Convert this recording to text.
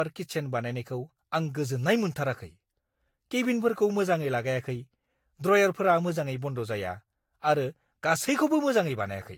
Kitchen बानायनायखौ आं गोजोन्नाय मोनथाराखै। केबिनेटफोरखौ मोजाङै लागायाखै, ड्रयारफोरा मोजाङै बन्द जाया, आरो गासैखौबो मोजाङै बानायाखै।